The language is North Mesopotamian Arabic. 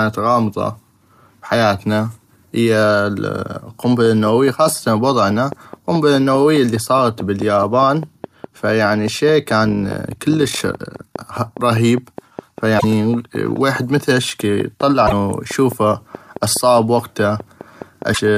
غامضة بحياتنا هيا القنبلة النووية خاصة بوضعنا والقنبلة النووية الط صاغت بل اليابان يعني شي كان كلش رهيب فيعني ويحد مثل هشكل يعني اطلع انو اشوفا اش صاغ بوقتا اش